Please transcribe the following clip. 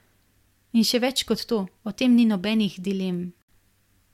In še več kot to, o tem ni nobenih dilem.